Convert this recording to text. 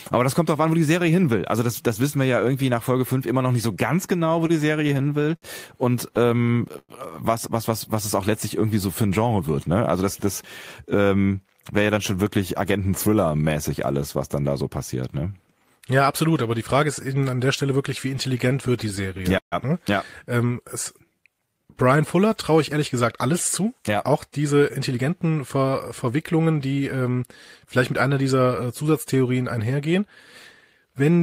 Aber das kommt darauf an, wo die Serie hin will. Also das, das wissen wir ja irgendwie nach Folge 5 immer noch nicht so ganz genau, wo die Serie hin will und ähm, was, was, was, was es auch letztlich irgendwie so für ein Genre wird. Ne? Also das, das ähm, wäre ja dann schon wirklich Agenten-Thriller-mäßig alles, was dann da so passiert. Ne? Ja, absolut. Aber die Frage ist eben an der Stelle wirklich, wie intelligent wird die Serie. Ja. Ne? ja. Ähm, es, Brian Fuller traue ich ehrlich gesagt alles zu. Ja. Auch diese intelligenten Ver Verwicklungen, die ähm, vielleicht mit einer dieser äh, Zusatztheorien einhergehen. Wenn